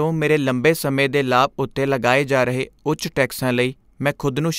ਤੋਂ ਮੇਰੇ ਲੰਬੇ ਸਮੇਂ ਦੇ ਲਾਭ ਉੱਤੇ ਲਗਾਏ ਜਾ ਰਹੇ ਉੱਚ ਟੈਕਸਾਂ ਲਈ ਮੈਂ ਖੁਦ ਨੂੰ